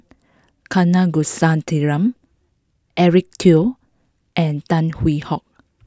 Kanagasuntheram Eric Teo and Tan Hwee Hock